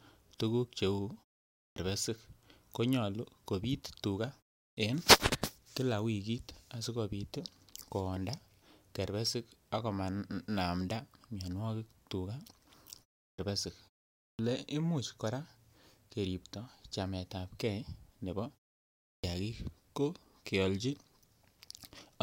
tuguk cheu kerbesik ko nyolu kobit tuga en kila wikit asikobit koonda kerbesik ak komanamda tuga miando kerbesik Ole Imuch kora keripto chameetapgei nebo kiagik ko kiaalochi